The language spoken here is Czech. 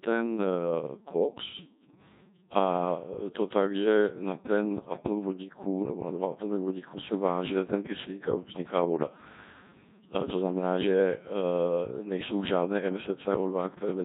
ten eh, koks a eh, to tak, že na ten atom vodíku nebo na dva atomy vodíku se váže ten kyslík a vzniká voda. Eh, to znamená, že eh, nejsou žádné emise CO2, které my